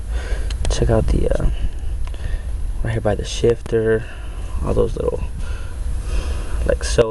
check out the uh, right here by the shifter all those little like soda